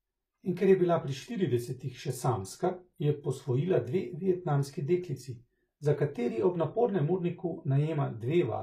In ker je bila pri štiridesetih še samska, je posvojila dve vietnamski deklici, za kateri ob napornem urniku najema dve